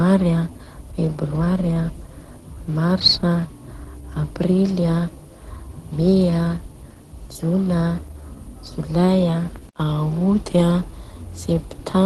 an, febroary an, Mars, Aprily an, Mai, jona, jolay, Août, septembre,